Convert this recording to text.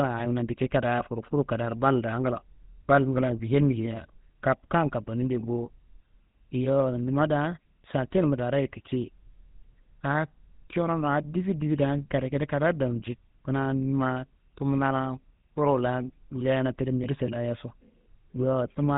ngaayo kuna bike kadaa, furfur kadaaro bal daa ngla wo, bal ngla wo bikenimi geyia kap kan kapanim be bowo, yowo numma daa santenumma daaro ye kici, aa curon aa difi difi daa gedegede kadaa ndawunji, kuna ma tumu na laan forowu laan leyena tide merise laa yaso, yowo